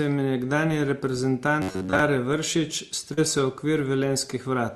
je nekdanji reprezentant Dare Vršič stresel okvir velenjskih vrat.